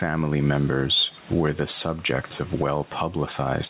family members were the subjects of well-publicized